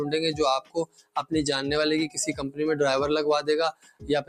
ढूंढेंगे जो आपको अपनी जानने वाले की किसी कंपनी में ड्राइवर लगवा देगा या